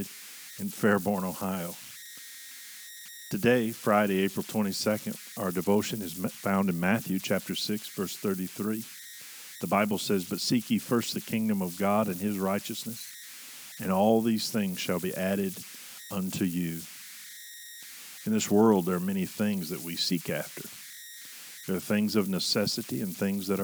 in Fairborn, Ohio. Today, Friday, April 22nd, our devotion is found in Matthew chapter 6, verse 33. The Bible says, But seek ye first the kingdom of God and his righteousness, and all these things shall be added unto you. In this world, there are many things that we seek after. There are things of necessity and things that